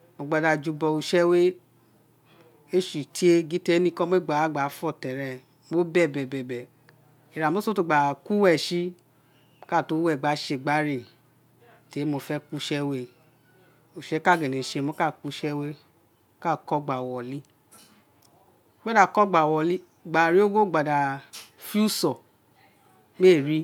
o gba da ju ubo re ubo use we isi urun tie a gill ni ko owun re se ti wa gba fi fene mo be be be ira mo so te gba ku loe si mo ka kpe uwe gba se gba re teri mo te ko use we oritse ka rele se mo ka ko use we mo ka ko gbe woli mo gba da so gba bolu gba ri ogho gba da fe uso mee ri